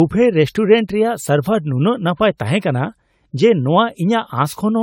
ᱵᱩᱯᱷᱮ restaurant ᱨᱮᱭᱟᱜ ᱥᱟᱨᱵᱷᱟᱨ ᱱᱩᱱᱟᱹᱜ ᱱᱟᱯᱟᱭ ᱛᱟᱦᱮᱸ ᱠᱟᱱᱟ ᱡᱮ ᱱᱚᱣᱟ ᱤᱧᱟᱹᱜ ᱟᱸᱥ ᱠᱷᱚᱱ